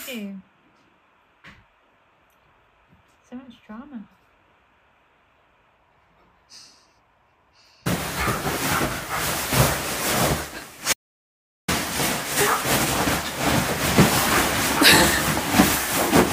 Aren't you? So much drama.